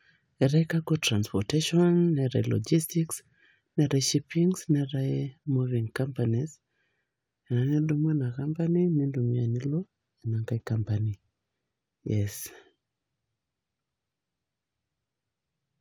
Keetai cargo transportation neetai logistics neetai shippings neetai moving companies neeku kaintumia ena company nintumia nilo ena nkae company yes.